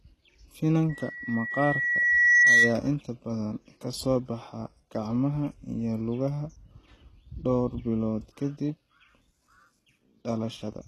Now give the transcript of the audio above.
Finanka maqaarka ayaa inta badan ka soo baxa gacmaha iyo lugaha dhowr bilood ka dib dhalashada.